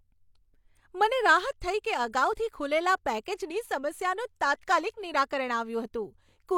મને રાહત થઈ કે અગાઉથી ખુલેલા પેકેજની સમસ્યાનું તાત્કાલિક નિરાકરણ આવ્યું હતું.